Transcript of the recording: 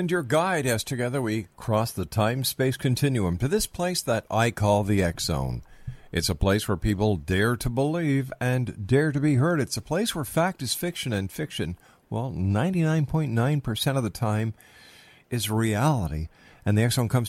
and your guide as together we cross the time space continuum to this place that I call the X Zone. It's a place where people dare to believe and dare to be heard. It's a place where fact is fiction and fiction, well, 99.9% of the time, is reality. And the X Zone comes